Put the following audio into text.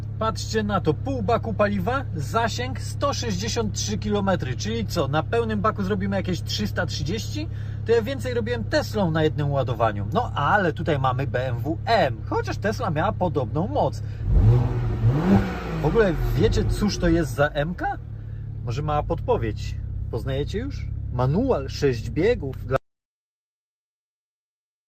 Patrzcie na to, pół baku paliwa, zasięg 163 km, czyli co, na pełnym baku zrobimy jakieś 330? To ja więcej robiłem Teslą na jednym ładowaniu. No ale tutaj mamy BMW M, chociaż Tesla miała podobną moc. W ogóle wiecie cóż to jest za MK? Może mała podpowiedź. Poznajecie już? Manual 6 biegów dla Zgadujcie,